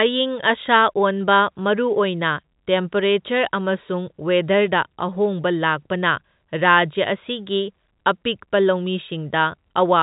ꯑꯏꯪ ꯑꯁꯥ ꯑꯣꯟꯕ, ꯃꯔꯨꯑꯣꯏꯅ ꯇꯦꯝꯄꯦꯔꯦꯆꯔ ꯑꯃꯁꯨꯡ ꯋꯦꯗꯔꯗ ꯑꯍꯣꯡꯕ ꯂꯥꯛꯄꯅ ꯔꯥꯖ꯭ꯌ ꯑꯁꯤꯒꯤ ꯑꯄꯤꯛꯄ ꯂꯧꯃꯤꯁꯤꯡꯗ ꯑꯋꯥꯕ